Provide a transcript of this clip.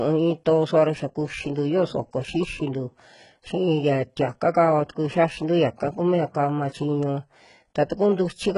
i'i toosuva xia kuxintu, yoo soko xixintu xi'i yia tiaka kaa tuku xaxintu yaka kumia kama chiñu, ta taku ntuchi